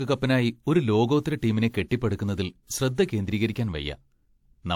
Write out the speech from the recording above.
ലോകകപ്പിനായി ഒരു ലോകോത്തര ടീമിനെ കെട്ടിപ്പടുക്കുന്നതിൽ ശ്രദ്ധ കേന്ദ്രീകരിക്കാൻ വയ്യ.